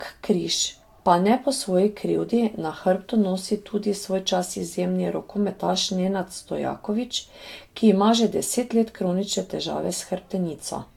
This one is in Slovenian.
križ, pa ne po svoji krivdi, na hrbtu nosi tudi svojčas izjemni rokometaš Nenad Stojakovič, ki ima že deset let kronične težave s hrbtenico.